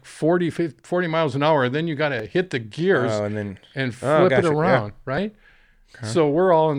40, 50, 40 miles an hour. Then you got to hit the gears oh, and then and oh, flip oh, gotcha. it around, yeah. right? Okay. So we're all in